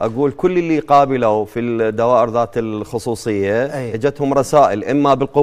اقول كل اللي قابلوا في الدوائر ذات الخصوصيه اجتهم رسائل اما بالقبول